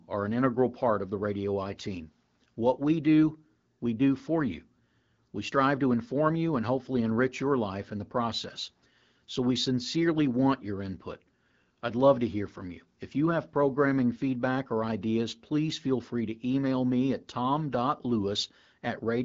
are an integral part of the Radio Eye team. What we do, we do for you. We strive to inform you and hopefully enrich your life in the process so we sincerely want your input. I'd love to hear from you. If you have programming feedback or ideas, please feel free to email me at tom.lewis at